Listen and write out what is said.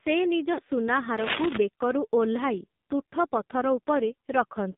ସେ ନିଜ ସୁନାହାରକୁ ବେକରୁ ଓହ୍ଲାଇ, ତୁଠ ପଥର ଉପରେ ରଖନ୍ତି